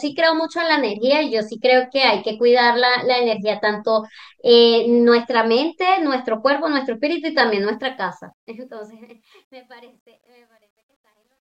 sí creo mucho en la energía y yo sí creo que hay que cuidar la, la energía, tanto eh, nuestra mente, nuestro cuerpo, nuestro espíritu y también nuestra casa. Entonces, me parece, me parece que estás en lo